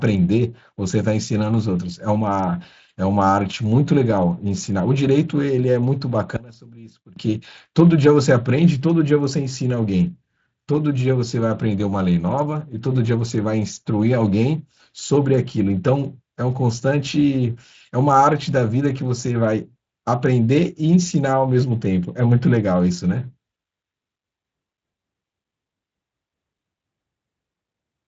aprender, você está ensinando os outros. É uma, é uma arte muito legal ensinar. O direito, ele é muito bacana sobre isso, porque todo dia você aprende, todo dia você ensina alguém. Todo dia você vai aprender uma lei nova e todo dia você vai instruir alguém sobre aquilo. Então, é um constante, é uma arte da vida que você vai aprender e ensinar ao mesmo tempo. É muito legal isso, né?